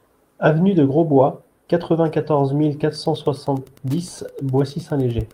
Avenue de Grosbois, quatre-vingt-quatorze mille quatre cent soixante-dix Boissy-Saint-Léger